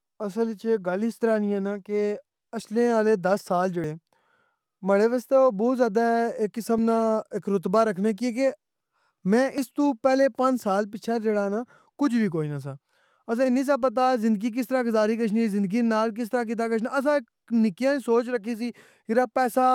اصل اچ گل اِس طرح نی اے نا کہ اشنے آلے دس سال جیڑے ماڑے واسطے او بہت زیادہ اِک قسم نہ اِک رتبہ رکھنے کیوں کہ میں اِس توں پہلے پانچ سال پیچھے جیڑا نہ کج وی کوئی نا سہ, اساں کی نی سا پتہ زندگی کس طرح گزاری گشنی زندگی نال کس طرح کیتا گشنا اساں اِک نیکیاں نی سوچ رکھی سی یرا پیسہ